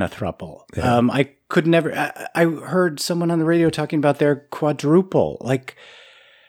a thruple. Yeah. Um, I could never. I, I heard someone on the radio talking about their quadruple. Like,